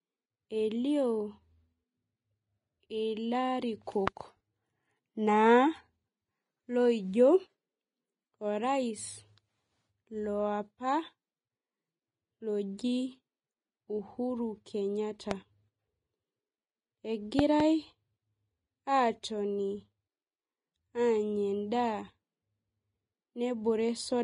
elio ilarikok naa loijio orais loapa loji Uhuru kenyatta egirae atoni aanya endaa nebore